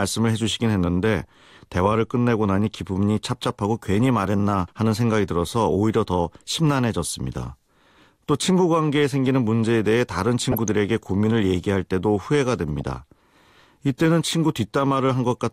말씀을 해주시긴 했는데 대화를 끝내고 나니 기분이 찹찹하고 괜히 말했나 하는 생각이 들어서 오히려 더 심란해졌습니다. 또 친구 관계에 생기는 문제에 대해 다른 친구들에게 고민을 얘기할 때도 후회가 됩니다. 이때는 친구 뒷담화를 한 것